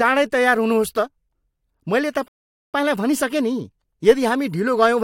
चाँडै तयार हुनुहोस् त! मैले तपाईँलाई भनिसकेँ नि, यदि हामी ढिलो गयौँ